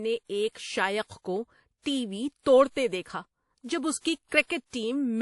نے ایک شائق کو ٹی وی توڑتے دیکھا جب اس کی کرکٹ ٹیم